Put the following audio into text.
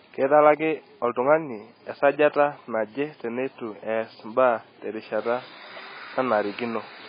Keitalaki oltung'ani esajata naje teneitu eas embae terishata nanarikino.